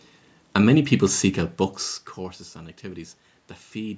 And many people seek out books, courses, and activities that feed